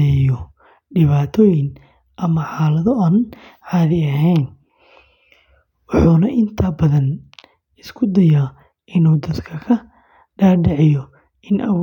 dhibaatooyin ama xaalado aan caadi ahayn, wuxuuna inta badan isku dayaa inuu dadku ka dhaadhiciyo in